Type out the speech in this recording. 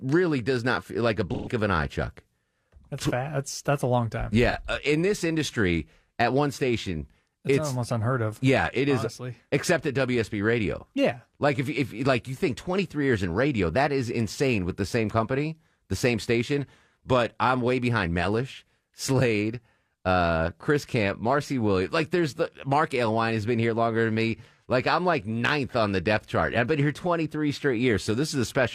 really does not feel like a blink of an eye, Chuck. That's fast. That's that's a long time. Yeah, uh, in this industry, at one station, it's, it's, almost unheard of. Yeah, it is. honestly. Except at WSB Radio. Yeah. Like if if like you think 23 years in radio, that is insane with the same company, the same station. But I'm way behind Mellish, Slade, uh, Chris Camp, Marcy Williams. Like there's the Mark Elwine has been here longer than me. Like I'm like ninth on the depth chart. I've been here 23 straight years, so this is a special